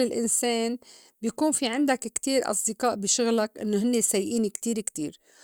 الإنسان بي كون في عندك كتير أصدقاء بي شغلك إنو هنّي سيئين كتير كتير